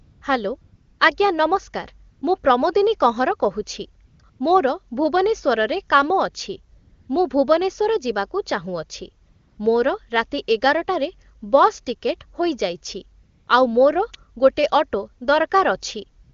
Hello ଆଜ୍ଞା ନମସ୍କାର ମୁଁ ପ୍ରମୋଦିନି କଁହର କହୁଛି, ମୋର ଭୁବନେଶ୍ୱରରେ କାମ ଅଛି, ମୁଁ ଭୁବନେଶ୍ୱର ଯିବାକୁ ଚାହୁଁଅଛି, ମୋର ରାତି ଏଗାରଟାରେ ବସ୍‌ ଟିକେଟ ହୋଇଯାଇଛି, ଆଉ ମୋର ଗୋଟେ ଅଟୋ ଦରକାର ଅଛି ।